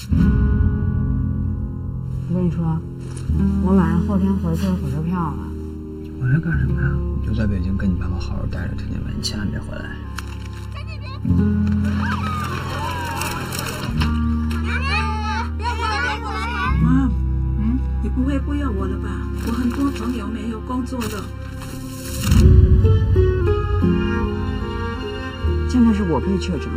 我跟你说，我买了后天回去的火车票了。你回来干什么呀？你就在北京跟你爸妈好好待着，听见没？你千万别回来。在那边。不会不要我了吧？我很多朋友没有工作了。现在是我被确诊了，